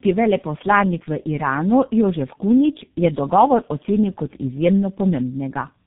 veleposlanik v Iranu Jožef Kunič je dogovor ocenil kot izjemno pomembnega.